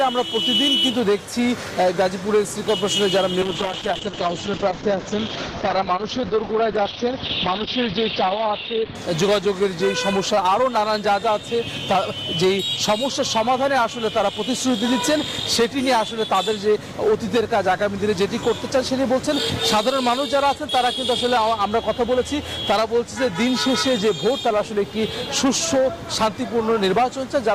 আমরা প্রতিদিন কিন্তু দেখছি গাজীপুরের সিটি কর্পোরেশনের যারা মেয়র প্রার্থী আছেন কাউন্সিলর প্রার্থী আছেন তারা মানুষের দোরগোড়ায় যাচ্ছেন মানুষের যে চাওয়া আছে যোগাযোগের যে সমস্যা আরও নানান যা যা আছে তা যেই সমস্যার সমাধানে আসলে তারা প্রতিশ্রুতি দিচ্ছেন সেটি নিয়ে আসলে তাদের যে অতীতের কাজ আগামী দিনে যেটি করতে চান সেটি বলছেন সাধারণ মানুষ যারা আছেন তারা কিন্তু আসলে আমরা কথা বলেছি তারা বলছে যে দিন শেষে যে ভোট তারা আসলে একটি সুস্থ শান্তিপূর্ণ নির্বাচন চায় যার